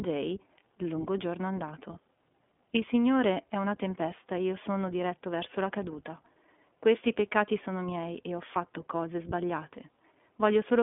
Day, lungo giorno andato. Il Signore è una tempesta e io sono diretto verso la caduta. Questi peccati sono miei e ho fatto cose sbagliate. Voglio solo